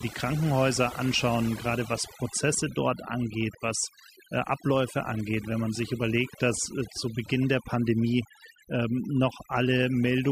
die Krankenhäuser anschauen, gerade was Prozesse dort angeht, was äh, Abläufe angeht, wenn man sich überlegt, dass äh, zu Beginn der Pandemie ähm, noch alle Meldungen,